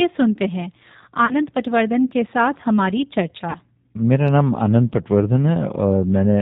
सुनते हैं आनंद पटवर्धन के साथ हमारी चर्चा मेरा नाम आनंद पटवर्धन है और मैंने